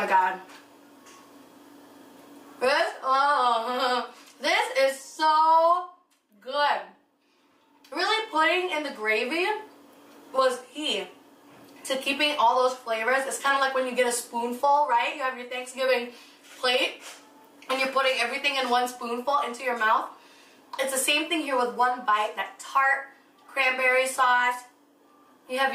my god. This, oh, this is so good. Really putting in the gravy was key to keeping all those flavors. It's kind of like when you get a spoonful, right? You have your Thanksgiving plate and you're putting everything in one spoonful into your mouth. It's the same thing here with one bite, that tart cranberry sauce. You have